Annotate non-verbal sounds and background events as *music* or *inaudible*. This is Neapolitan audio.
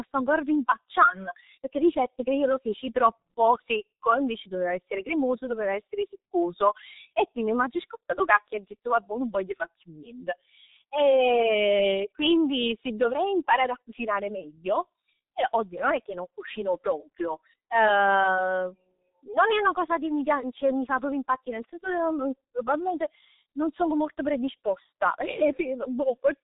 sta ancora rinfacciann pecchè dicett che io lo feci troppo secco e invece doveva essere cremoso e doveva essere sugoso e quindi m'aggio scassat 'o cacchio e agg ditt vabbuò nun vogl fa chiù nient. *hesitation* E quindi sì, dovrei imparare a cucinare meglio. Oddio non è che non cucino proprio, *hesitation* non è una cosa che mi piace, che mi fa proprio impazzì, nel senso che pro- probabilmente non sono molto predisposta. E quindi boh, forse